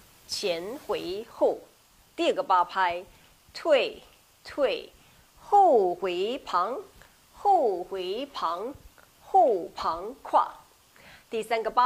前回后，第二个八拍，退退后回旁，后回旁，后旁胯。第三个八